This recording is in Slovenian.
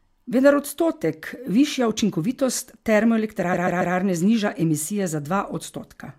Vendar odstotek višja učinkovitost termoelektrarne zniža emisije za dva odstotka.